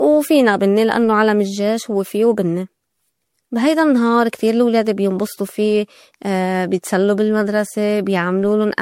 وفينا بنّي لأنوا علم الجّيش هوّ فيو بنّي. بي هيدا النهار كتير الولاد بينبسطو في، بيتسلّو بالمدرسة، بيعملولُن